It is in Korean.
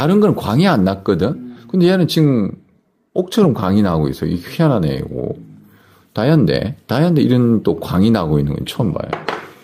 다른 건 광이 안 났거든. 근데 얘는 지금 옥처럼 광이 나고 있어. 이 희한하네 이거. 다이아인데 다이아인데 이런 또 광이 나고 있는 건 처음 봐요.